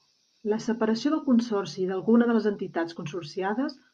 La separació del Consorci d'alguna de les entitats consorciades